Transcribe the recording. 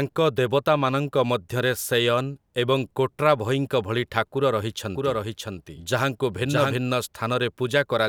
ତାଙ୍କ ଦେବତାମାନଙ୍କ ମଧ୍ୟରେ ସେୟନ୍ ଏବଂ କୋଟ୍ରାଭଇଙ୍କ ଭଳି ଠାକୁର ରହିଛନ୍ତି, ଯାହାଙ୍କୁ ଭିନ୍ନ ଭିନ୍ନ ସ୍ଥାନରେ ପୂଜା